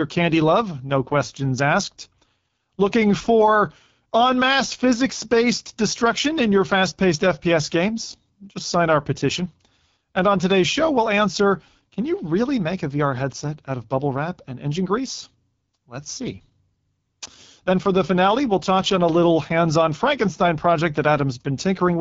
candy love, no questions asked. Looking for en masse physics based destruction in your fast paced FPS games? Just sign our petition. And on today's show, we'll answer Can you really make a VR headset out of bubble wrap and engine grease? Let's see. Then for the finale, we'll touch on a little hands on Frankenstein project that Adam's been tinkering